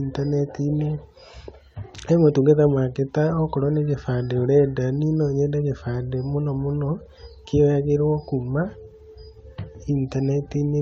intaneti-inĩ, he motungata mangĩ ta okorwo nĩ gĩbandĩ ũrenda, niĩ nonyende gĩbandĩ mũno mũno kĩoyagĩrwo kuma intaneti-inĩ,